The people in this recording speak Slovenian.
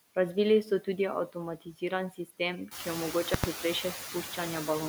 Razvili so tudi avtomatiziran sistem, ki omogoča hitrejše spuščanje